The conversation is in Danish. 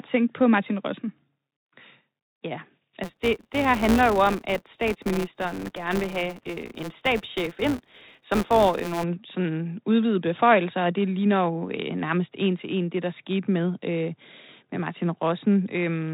tænke på Martin Rossen. Ja, Altså det, det her handler jo om, at statsministeren gerne vil have øh, en stabschef ind, som får øh, nogle sådan udvidede beføjelser, og det ligner jo øh, nærmest en til en det, der skete med, øh, med Martin Rossen. Øh,